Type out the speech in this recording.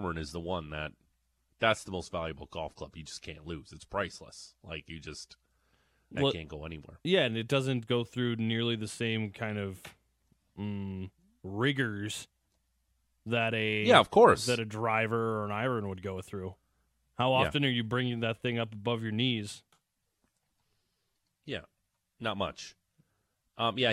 is the one that that's the most valuable golf club. You just can't lose. It's priceless. Like you just that well, can't go anywhere. Yeah, and it doesn't go through nearly the same kind of. Mm, rigors that a yeah, of course, that a driver or an iron would go through. How often yeah. are you bringing that thing up above your knees? Yeah, not much. Um, yeah,